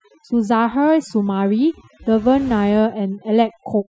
Suzairhe Sumari Devan Nair and Alec Kuok